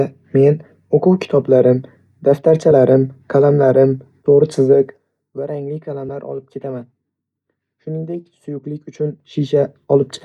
men o'quv kitoblarim, daftarchalarim, qalamlarim, to'g'ri chiziq va rangli qalamlar olib ketaman. Shuningdek, suyuqlik uchun shisha olib